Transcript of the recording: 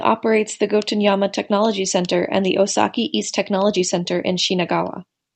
operates the Gotenyama Technology Center and the Osaki East Technology Center in Shinagawa.